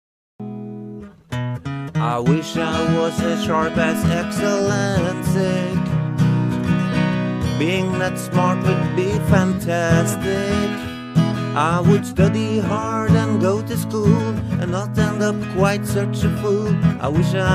I wish I was as sharp as Exulansic. Being that smart would be fantastic. I would study hard and go to school and not end up quite such a fool. I wish I